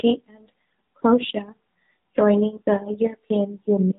and Croatia joining the European Union.